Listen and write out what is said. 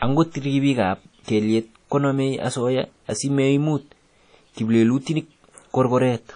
Akot ribikap kalyet konamei osoya asimaimut kiplelutinik korkoret